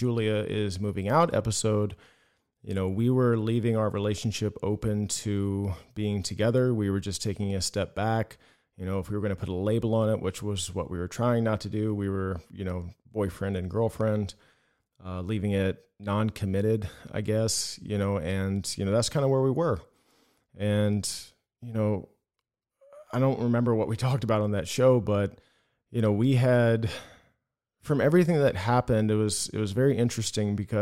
Julia is moving out episode, you know, we were leaving our relationship open to being together. We were just taking a step back. You know, if we were going to put a label on it, which was what we were trying not to do, we were, you know, boyfriend and girlfriend, uh, leaving it non committed, I guess, you know, and, you know, that's kind of where we were. And, you know, I don't remember what we talked about on that show, but, you know, we had from everything that happened, it was it was very interesting